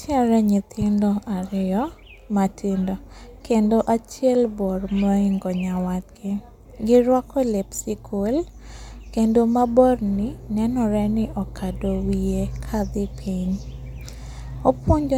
Nitiere nyithindo ariyo matindo kendo achiel bor mohingo nyawadgi, giruako lep sikul, kendo maborni nenore ni okado wie kadhi piny. Opuonjo